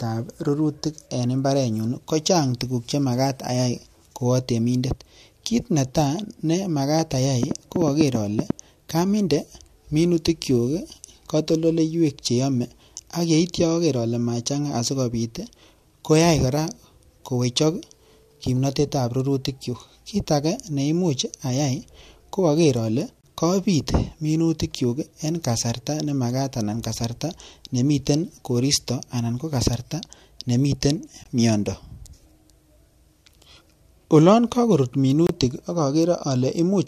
ab rurutik en mbarenyun, kochang tuguk che imuche ayai ko atemindet , kit netai ko agere ale kaminde minutikyuk katoltoleiywek che yome ak yeityo ager ole machang'a asikobiit koyai kora kowechok kimnatetab minutikyuk. Kit age ne imuch ayai ko ager ale kobiit minutikyuk en kasarta ne magak anan kasarta nemiten koristo anan ko kasarta nemiten miondo. Olon kagorut minutik ak ogere ole imuch